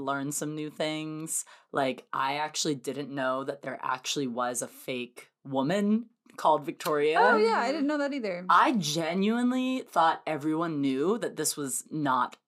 learn some new things. Like I actually didn't know that there actually was a fake woman called Victoria. Oh yeah, I didn't know that either. I genuinely thought everyone knew that this was not